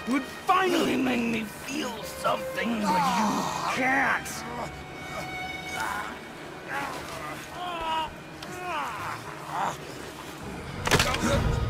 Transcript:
would finally make me feel something, but you can't.